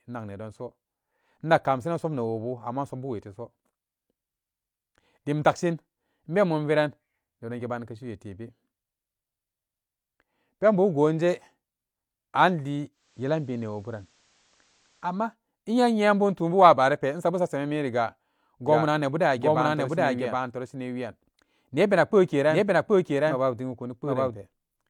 innak needon so innakka masanan insop newobu amma insopbuweteso dim takshin inbe mum virannedon gee baani keshiwe tebe penbu gonjz anlii yelan bii nnewo buran amma innye inyebu intuubu waa baarape insabu semen mii niga gonbu nagan nebuden ingeban torishin e wiiyaan ne mera kpeu keran maba diyikun